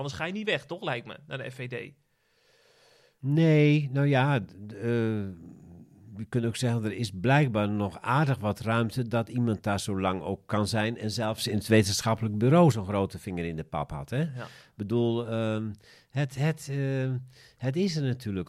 Anders ga je niet weg, toch? Lijkt me, naar de FVD. Nee, nou ja, uh, je ook zeggen, er is blijkbaar nog aardig wat ruimte dat iemand daar zo lang ook kan zijn en zelfs in het wetenschappelijk bureau zo'n grote vinger in de pap had. Hè? Ja. Ik bedoel, ehm, het, het, ehm, het is er natuurlijk